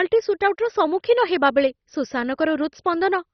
ସୁଟ୍ଆଉଟର ସମ୍ମୁଖୀନ ହେବା ବେଳେ ସୁସାନଙ୍କର ହୃତ୍ସ୍ପନ୍ଦନ